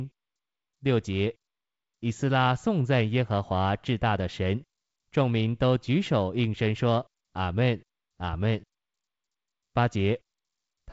六节，以斯拉颂赞耶和华至大的神，众民都举手应声说：“阿门，阿门。”八节。